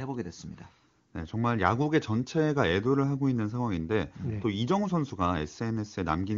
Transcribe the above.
해보게 됐습니다. 네, 정말 야구계 전체가 애도를 하고 있는 상황인데 네. 또 이정우 선수가 SNS에 남긴